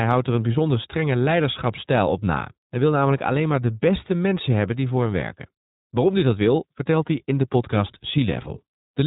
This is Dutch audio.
houdt er een bijzonder strenge leiderschapsstijl op na. Hij wil namelijk alleen maar de beste mensen hebben die voor hem werken. Waarom hij dat wil, vertelt hij in de podcast Sea Level. De